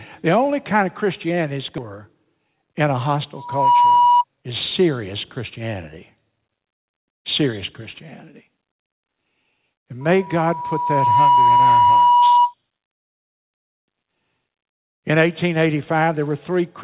the only kind of Christianity that's going endure in a hostile culture is serious Christianity. Serious Christianity. And may God put that hunger in our hearts. In 1885, there were three